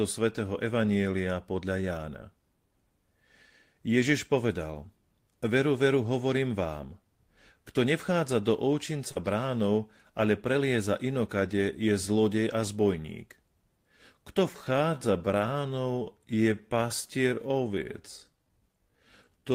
svätého Evanielia podľa Jána. Ježiš povedal, Veru, veru, hovorím vám, kto nevchádza do ovčinca bránov, ale prelieza inokade, je zlodej a zbojník. Kto vchádza bránou, je pastier oviec. Tomu